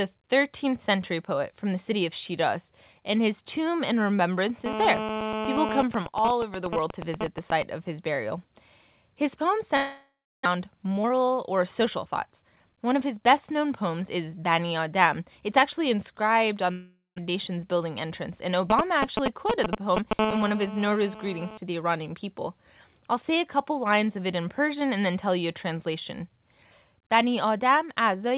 a 13th century poet from the city of Shiraz, and his tomb and remembrance is there. People come from all over the world to visit the site of his burial. His poems around moral or social thoughts. One of his best known poems is Bani Adam. It's actually inscribed on Nations building entrance, and Obama actually quoted the poem in one of his Nowruz greetings to the Iranian people. I'll say a couple lines of it in Persian and then tell you a translation. بنی آدم اعضای